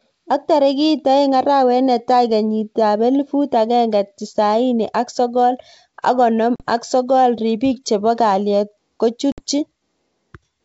Ak tarikit aeng arawet netai kenyit elifut akenge tisani ak sogol ak konom ak sogol, ribik chebo kallet kojutich